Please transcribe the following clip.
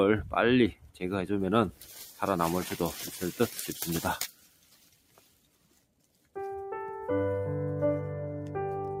빨리 제거해주면은 살아남을 수도 있을 듯 싶습니다.